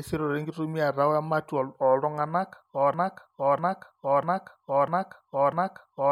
erisioroto enkitumiata wematwa ooltung'anak oota